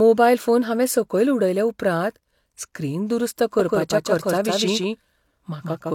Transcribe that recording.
mobile phone हांवें सकयल उडयले उपरांत स्क्रीन दुरुस्त करपाच्या खर्चाविशीं म्हाका